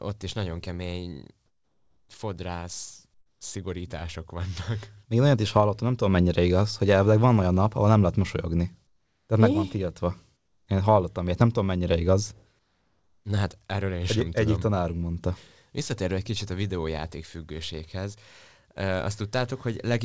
ott is nagyon kemény fodrász szigorítások vannak. Még olyat is hallottam, nem tudom mennyire igaz, hogy elvileg van olyan nap, ahol nem lehet mosolyogni. Tehát meg van tiltva. Én hallottam ilyet, nem tudom mennyire igaz. Na hát erről én sem egy, tudom. Egyik tanárunk mondta. Visszatérve egy kicsit a videójáték függőséghez, azt tudtátok, hogy